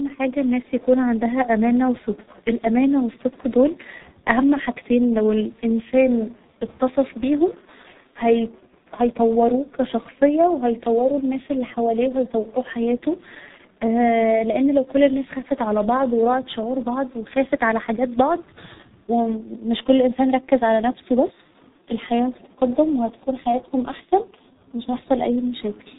حاجة الناس يكون عندها أمانة و صدق الأمانة و الصدق دول اهم حاجتين لو الإنسان اتصف بيهم هي هيطوروه كشخصية و هيطوروا الناس اللي حواليه و هيطوروا حياته لان لو كل الناس خافت على بعض و راعت شعور بعدو خافت على حاجات بعض مش كل إنسان ركز على نفسه بس الحياة هنتقدم و هتكون حياتهم احسن و مش هيحصل اي مشاكل